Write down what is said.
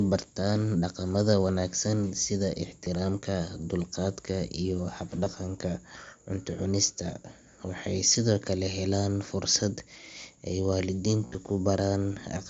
bartaan dhaqamada wanaagsan sida ixtiraamka, dulqaadka iyo hab-dhaqanka cunto cunista waxay kaloo helaan fursad ay waalidiintu ku baraan